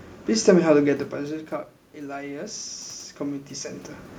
please tell me how to get to Pasir Ris Elias Community Centre